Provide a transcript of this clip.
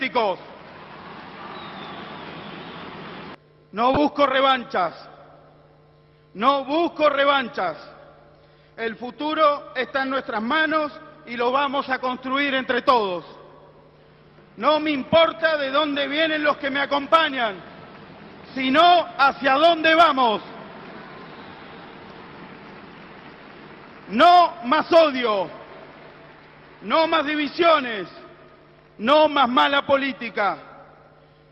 políticos. No busco revanchas. No busco revanchas. El futuro está en nuestras manos y lo vamos a construir entre todos. No me importa de dónde vienen los que me acompañan, sino hacia dónde vamos. No más odio, no más divisiones, no más mala política,